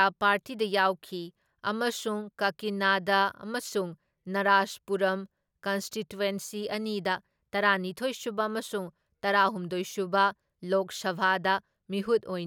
ꯄꯥꯔꯇꯤꯗ ꯌꯥꯎꯈꯤ ꯑꯃꯁꯨꯡ ꯀꯀꯤꯅꯥꯗ ꯑꯃꯁꯨꯡ ꯅꯥꯔꯥꯁꯄꯨꯔꯝ ꯀꯟꯁꯇꯤꯇ꯭ꯋꯦꯟꯁꯤ ꯑꯅꯤꯗ ꯇꯔꯥꯅꯤꯊꯣꯢ ꯁꯨꯕ ꯑꯃꯁꯨꯡ ꯇꯔꯥꯍꯨꯝꯗꯣꯢ ꯁꯨꯕ ꯂꯣꯛ ꯁꯚꯥꯗ ꯃꯤꯍꯨꯠ